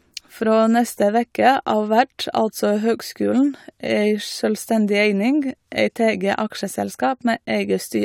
Frå neste veke av vert altså høgskulen ei sjølvstendig eining, eit eige aksjeselskap med eige